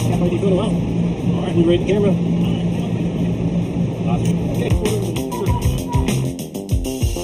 How do you feel well? All right, you ready to camera? Okay.